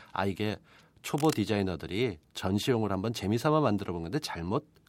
아 이게 초보 디자이너들이 전시용을 한번 재미삼아 만들어 본 건데 잘못